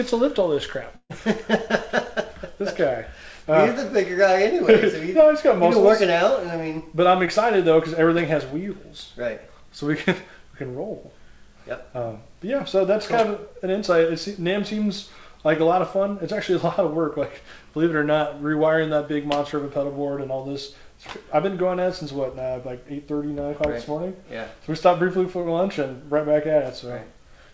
gets to lift all this crap? this guy. Uh, he's the bigger guy anyway. So he, no, he's got muscles. He's working out. I mean, but I'm excited though because everything has wheels. Right. So we can we can roll. Yep. Um, yeah. So that's cool. kind of an insight. It's, NAMM seems like a lot of fun. It's actually a lot of work. Like believe it or not, rewiring that big monster of a pedal board and all this I've been going out since what now, like 8.30, 9 o'clock right. this morning. Yeah. So we stopped briefly for lunch and right back at it. So right.